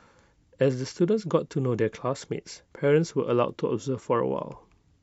as the students got to know their classmates parents were allowed to observe for A while